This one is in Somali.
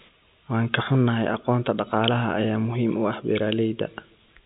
Waan ka xunnahay, aqoonta dhaqaalaha ayaa muhiim u ah beeralayda.